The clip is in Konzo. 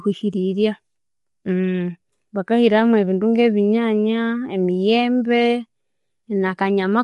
rihuhirirya, bakahiramu ebinfu nge binyanya, emiyembe na kanyama